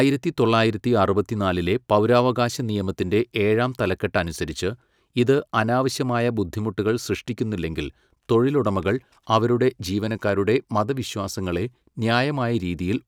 ആയിരത്തി തൊള്ളായിരത്തി അറുപത്തിനാലിലെ പൗരാവകാശ നിയമത്തിന്റെ ഏഴാം തലക്കെട്ട് അനുസരിച്ച്, ഇത് അനാവശ്യമായ ബുദ്ധിമുട്ടുകൾ സൃഷ്ടിക്കുന്നില്ലെങ്കിൽ തൊഴിലുടമകൾ അവരുടെ ജീവനക്കാരുടെ മതവിശ്വാസങ്ങളെ ന്യായമായ രീതിയിൽ